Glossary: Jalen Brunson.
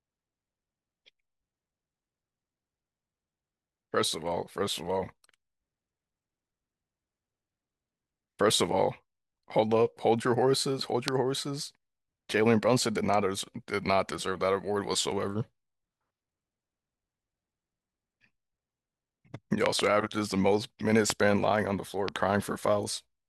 First of all, first of all, first of all, hold up, hold your horses, hold your horses. Jalen Brunson did not des- did not deserve that award whatsoever. He also averages the most minutes spent lying on the floor crying for fouls.